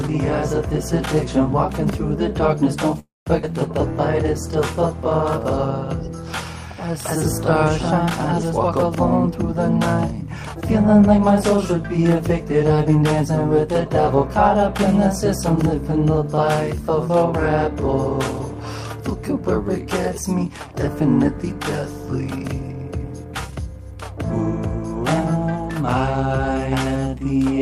the eyes of this addiction. Walking through the darkness, don't forget that the light is still above us. As, As the stars shine, I just walk alone through the night. Feeling like my soul should be evicted. I've been dancing with the devil, caught up in the system, living the life of a rebel. Look at where it gets me, definitely deathly.